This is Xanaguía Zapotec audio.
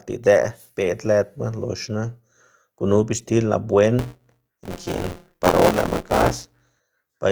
idëꞌ beꞌd lëdma, loxma gunu bixtil laboen nkiꞌn par or lëꞌma gas. Bay